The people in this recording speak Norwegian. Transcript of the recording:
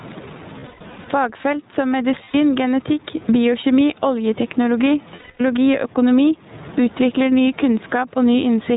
Fagfelt som medisin, genetikk , biokjemi< fp>, oljeteknologi , sosiologi og økonomi utvikler ny kunnskap og ny